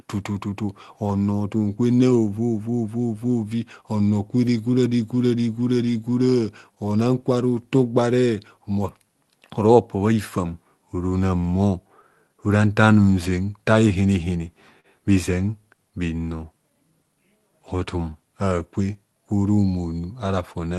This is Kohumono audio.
ma odo jia ona ono hothum kwere onang kwe regora regora onang kwe ara utugbare ora opa bha hifam onang